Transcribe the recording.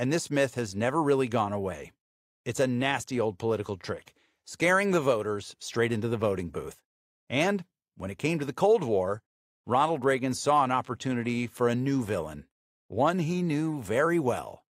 and this myth has never really gone away. It's a nasty old political trick, scaring the voters straight into the voting booth. And when it came to the Cold War, Ronald Reagan saw an opportunity for a new villain, one he knew very well